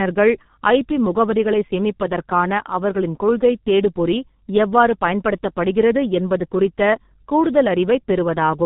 பயனர்களின் ஐபி முகவரிகளை சேமிப்பதற்கான அவர்களின் கொள்கை தேடுபொறி எவ்வாறு பயன்படுத்தப்படுகிறது என்பது குறித்த கூடுதல் அறிவைப் பெறுவதாகும்.